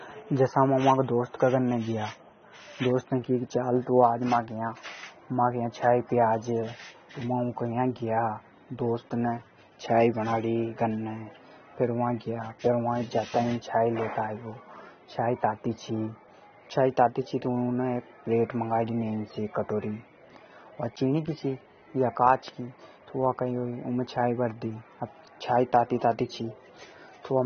मा माका दोस्त के या गया। दोस्त ने की के चाल। माके या। मा गया तो उने चाय बनाड़ी घर ने। चाय ताती ची तो उने प्लेट मंगाई। वा कांच की छी तो चाय गरम ची। चाय डालता ही